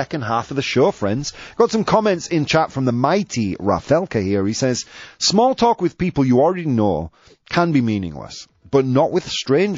second half of the show, friends. Got some comments in chat from the mighty Rafelka here. He says, Small talk with people you already know can be meaningless, but not with strangers.